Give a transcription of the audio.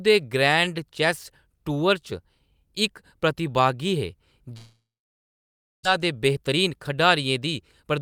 दे grand chess tour च इक प्रतिभागी हे, दे बेहतरीन खढारियें दी